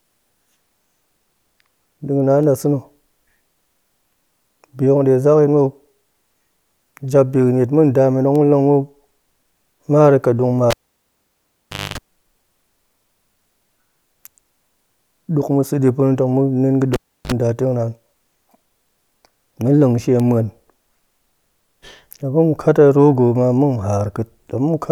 ga̱na nnasa̱na̱ bihok nɗe zakyit mou. japbi ga̱ niet ma̱n ndamen tong ma̱ leng i maar i ḵa ɗung maar ɗuk ma̱ sa̱ ɗi pa̱na̱, tong ma̱ nin ga̱ɗong nda tengnaan, ma̱n leng ga̱she ma̱en, laba̱ ma̱ kat a rogo ma ma̱n haar ƙeet, laba̱ ma̱ kat